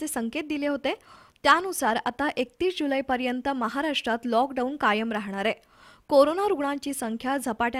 संकेत दिले होते त्यानुसार आता एकतीस जुलैपर्यंत महाराष्ट्रात लॉकडाऊन कायम राहणार आहे कोरोना रुग्णांची संख्या झपाट्यानं